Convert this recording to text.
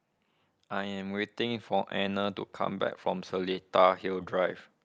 I am waiting for Anner to come back from Seletar Hills Drive